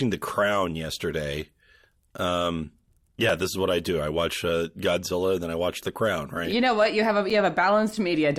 The Crown yesterday, um, yeah, this is what I do. I watch uh, Godzilla and then I watch The Crown, right? You know what? You have a you have a balanced media